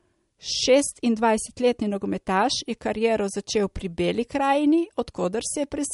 Šestindvajsetletni nogometaš je kariero začel pri Beli Krajini, od koder se je